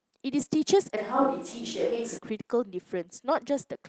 it is teachers and how they teach that makes a critical difference not just the